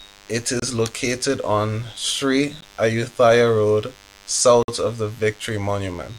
It is located on Sri Ayutthaya Road, south of the Victory Monument.